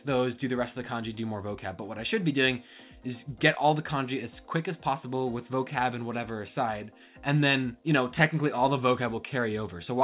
those, do the rest of the kanji, do more vocab. But what I should be doing is get all the kanji as quick as possible with vocab and whatever aside. And then, you know, technically all the vocab will carry over. So while